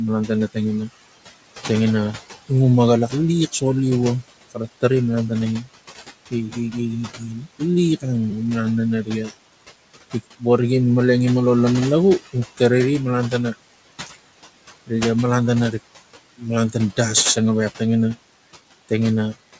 malang tang malan tangina umaga laxliax soliu vo xara tarai malan tana gi- gi- gi laxliax ang malan tana riga rik vorik maleng ima lota laman lavu nuk tarai ri malan tana rik malan ta das xisang gavex tangina